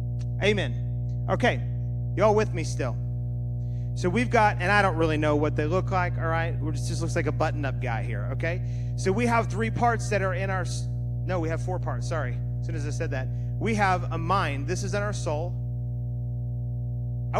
Amen. Okay, y'all with me still? So we've got, and I don't really know what they look like, all right? It just looks like a button up guy here, okay? So we have three parts that are in our, no, we have four parts, sorry. As soon as I said that, we have a mind. This is in our soul. I